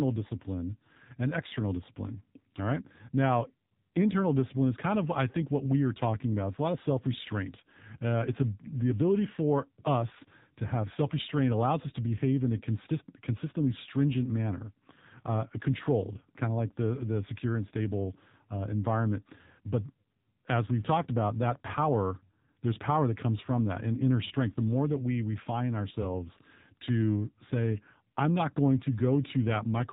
discipline and external discipline. All right. Now, internal discipline is kind of I think what we are talking about. It's a lot of self restraint. Uh, it's a the ability for us to have self restraint allows us to behave in a consist- consistently stringent manner, uh, controlled, kind of like the the secure and stable uh, environment. But as we've talked about, that power there's power that comes from that and inner strength. The more that we refine ourselves to say, I'm not going to go to that